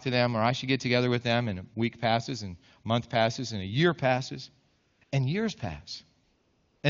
to them or I should get together with them, and a week passes, and a month passes, and a year passes, and years pass.